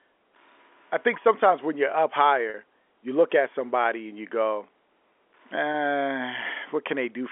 I think sometimes when you're up higher, you look at somebody and you go, eh, "What can they do